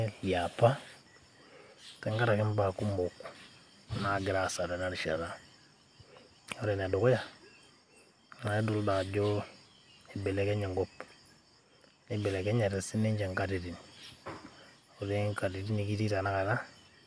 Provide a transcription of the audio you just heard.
liapa tenkaraki imbaa kumok naagira aasa tenarishata ore enedukuya naa idol dajo ibelekenye enkop nibelekenyate sininche inkatitin ore nkatitin nikitii tenakata